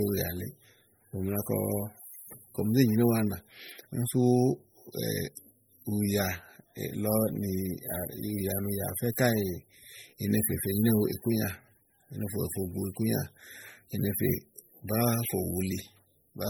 ùyà lèeè, ù mla kɔ, kɔm zé nyrèéwu anà úni sú ùyà lɔ nì ìyì ìyì àfɛ̀ káèè ine fè fe nyréwu ikúnyà i no fo gu ikúnyà, ine fe, bàáa fò wu uli bàáa